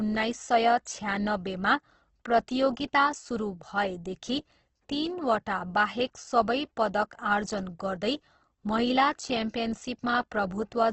उन्नाइस सय छयानब्बेमा प्रतियोगिता सुरु भएदेखि तिनवटाबाहेक सबै पदक आर्जन गर्दै महिला च्याम्पियनसिपमा प्रभुत्व